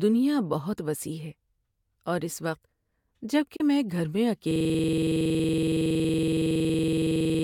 دنیا بہت وسیع ہے اور اس وقت جب کہ میں گھر میں اکیلا